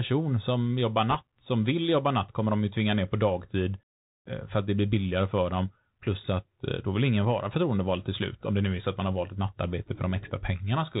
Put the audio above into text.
person som jobbar natt, som vill jobba natt, kommer de ju tvinga ner på dagtid. Eh, för att det blir billigare för dem. Plus att eh, då vill ingen vara förtroendevald till slut, om det nu är så att man har valt ett nattarbete för de extra pengarnas skull.